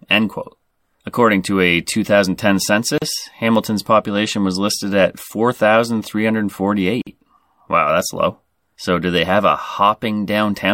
According to a 2010 census, Hamilton's population was listed at 4,348. Wow, that's low. So, do they have a hopping downtown